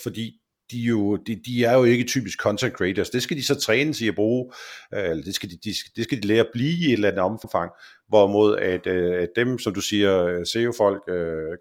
fordi de, jo, de, de er jo ikke typisk content creators. Det skal de så trænes i at bruge, øh, eller det skal de, de, det skal de lære at blive i et eller andet omfang, hvorimod at, øh, at dem, som du siger, SEO-folk, øh,